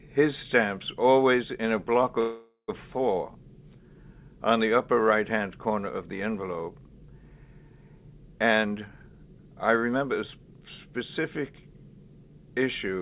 his stamps always in a block of four on the upper right hand corner of the envelope. And I remember a sp- specific issue,